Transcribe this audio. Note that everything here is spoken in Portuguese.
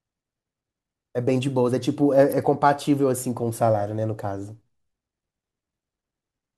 É bem de boas. É tipo, é, é compatível assim com o salário, né, no caso.